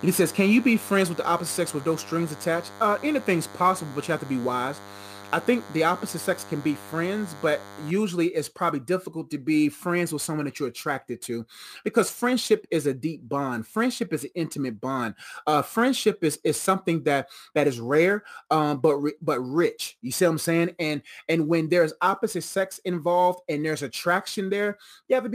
He says, "Can you be friends with the opposite sex with those strings attached? Uh, anything's possible, but you have to be wise. I think the opposite sex can be friends, but usually it's probably difficult to be friends with someone that you're attracted to, because friendship is a deep bond. Friendship is an intimate bond. Uh, friendship is is something that that is rare, um, but but rich. You see what I'm saying? And and when there's opposite sex involved and there's attraction there, you have to